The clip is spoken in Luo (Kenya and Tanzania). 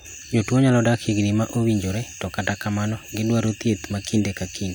Jotuo nyalo dak higni maowinjore to kata kamano gidwaro thieth makinde kakinde.